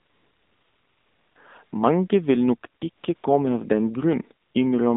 Mange vil nok ikke komme av den grunn, innrømmer